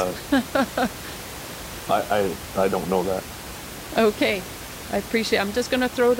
Uh, uh I, I, I don't know that. Okay. I appreciate. I'm just going to throw